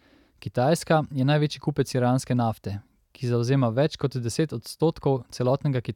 Kitajska je največji kupec iranske nafte, ki zavzema več kot deset odstotkov celotnega